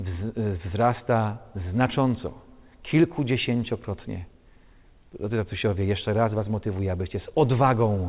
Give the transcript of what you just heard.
wzrasta znacząco, kilkudziesięciokrotnie. Drodzy się jeszcze raz Was motywuję, abyście z odwagą